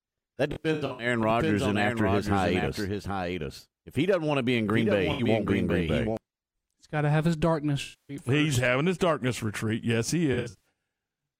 That depends on Aaron Rodgers and after his hiatus. If he doesn't want to be in Green Bay, he won't be in Green Bay. He's got to have his darkness First. He's having his darkness retreat. Yes, he is.